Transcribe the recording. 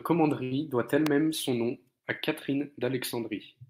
commanderie doit elle-même son nom à Catherine d'Alexandrie.